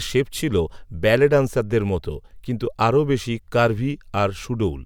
shape ছিল ballet ডান্সারদের মতো, কিন্তু আরো বেশী কার্ভি আর সুডৌল